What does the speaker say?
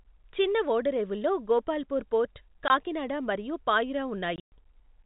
చిన్న ఓడరేవుల్లో గోపాల్పూర్ పోర్ట్, కాకినాడ మరియు పాయ్రా ఉన్నాయి.